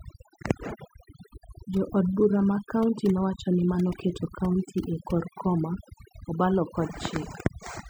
Jood bura ma kaunti nowacho ni mano keto kaunti e kor koma obalo kod chik.